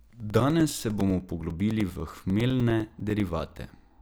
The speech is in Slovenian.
Danes se bomo poglobili v hmeljne derivate.